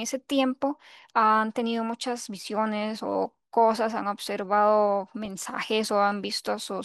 ese tiempo han tenido muchas visiones o cosas, han observado mensajes o han visto a sus